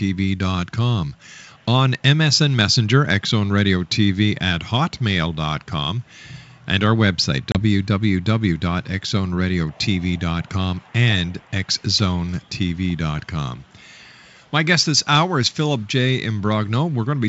xzoneradiotv.com. On MSN Messenger, xzoneradiotv at hotmail.com. And our website, www.xzoneradiotv.com and xzonetv.com. My guest this hour is Philip J. Imbrogno. We're going to be